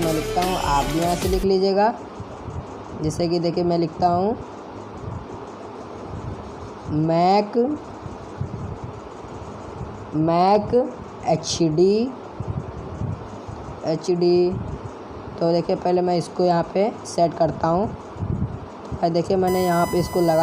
मैं लिखता हूँ आप भी यहाँ से लिख लीजिएगा जैसे कि देखिए मैं लिखता हूँ Mac Mac H D H D तो देखिए पहले मैं इसको यहाँ पे सेट करता हूँ तो देखिए मैंने यहाँ पे इसको लगा